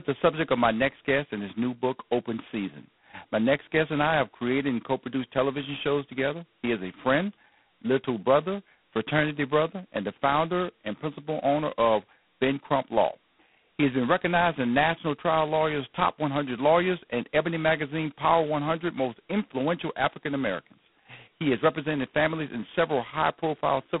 the subject of my next guest in his new book, Open Season. My next guest and I have created and co produced television shows together. He is a friend, little brother, fraternity brother, and the founder and principal owner of Ben Crump Law. He has been recognized in National Trial Lawyers Top 100 Lawyers and Ebony Magazine Power 100 Most Influential African Americans. He has represented families in several high profile civil